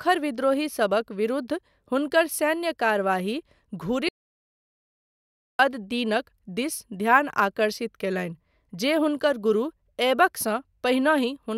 विद्रोहीसभक विरुद्ध हुनकर सैन्य कार्यवाही घुरिद अद दीनक दिस ध्यान आकर्षित कयलनि, जे हुनकर गुरु ऐबकसँ पहिनहि